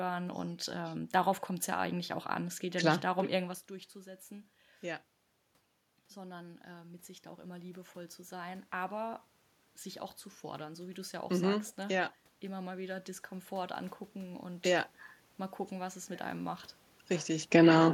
hören und ähm, darauf kommt es ja eigentlich auch an. Es geht ja Klar. nicht darum, irgendwas durchzusetzen. Ja. Sondern äh, mit sich da auch immer liebevoll zu sein, aber sich auch zu fordern, so wie du es ja auch mhm. sagst, ne? Ja. Immer mal wieder Diskomfort angucken und ja. mal gucken, was es mit einem macht. Richtig, genau.